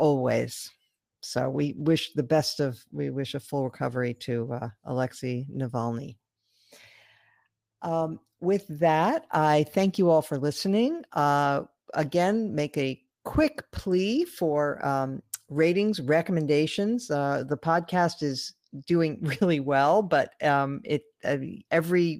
always. So we wish the best of we wish a full recovery to uh, Alexei Navalny. Um, with that, I thank you all for listening. Uh, again, make a quick plea for um, ratings, recommendations. Uh, the podcast is doing really well, but um, it uh, every